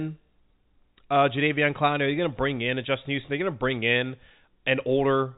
uh, Jadeveon Clowney? Are they going to bring in a Justin Houston? Are they going to bring in an older